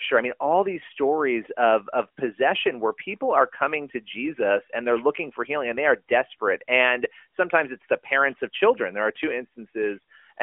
i mean all these stories of of possession where people are coming to jesus and they're looking for healing and they are desperate and sometimes it's the parents of children there are two instances